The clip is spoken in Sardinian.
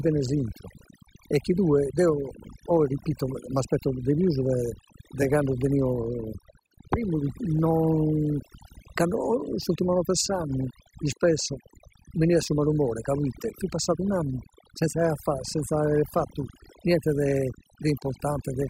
tenes intro, e chi tue, deo oe l'impitto, m'aspetto de pius de dai cando tenio, primu non cando, s'ultima notte 'e s'annu mi 'eniat su malumore ca proite fit passadu un annu senza aer senza aer fattu niente de de importante de